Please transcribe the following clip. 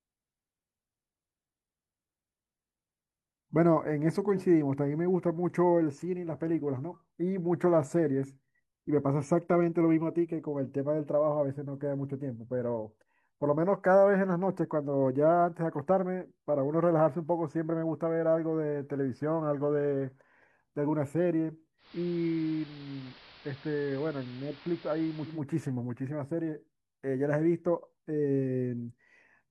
Bueno, en eso coincidimos. También me gusta mucho el cine y las películas, ¿no? Y mucho las series. Y me pasa exactamente lo mismo a ti que con el tema del trabajo a veces no queda mucho tiempo, pero por lo menos cada vez en las noches, cuando ya antes de acostarme, para uno relajarse un poco, siempre me gusta ver algo de televisión, algo de, de alguna serie. Y mm, este, bueno, en Netflix hay muchísimas, muchísimas series. Eh, ya las he visto.